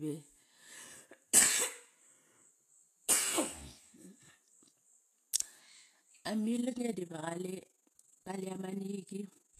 ama ilak nge dive qale, qale ama nigi.